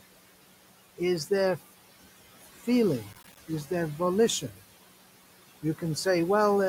is there feeling? Is there volition? You can say, well,